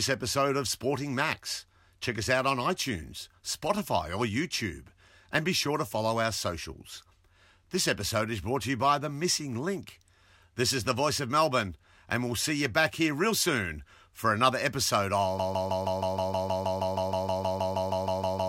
episode of Sporting Max. Check us out on iTunes, Spotify, or YouTube, and be sure to follow our socials. This episode is brought to you by The Missing Link. This is the voice of Melbourne, and we'll see you back here real soon for another episode of